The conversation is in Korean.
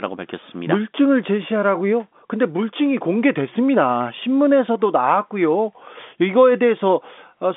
밝혔습니다. 물증을 제시하라고요? 근데 물증이 공개됐습니다. 신문에서도 나왔고요. 이거에 대해서 어,